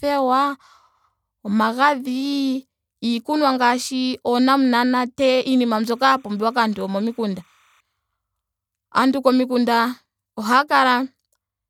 oothewa. omagadhi. iikunwa ngaashi oonamunate. iinima mbyoka ya pumbiwa kaantu yomomikunda. Aantu komikunda ohaa kala